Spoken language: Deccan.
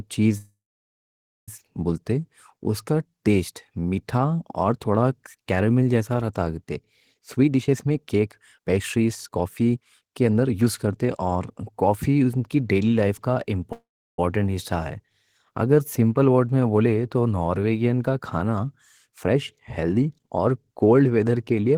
چیز بولتے، اس کا ٹیسٹ میٹھا اور تھوڑا کیرامل جیسا رہتا۔ سویٹ ڈِشیز میں کیک، پیسٹریز، کافی کے اندر یوز کرتے اور کافی ان کی ڈیلی لائف کا امپورٹنٹ حصہ ہے۔ اگر سمپل ورڈ میں بولے تو نورویجین کا کھانا فریش، ہیلدی اور کولڈ ویذر کے لیے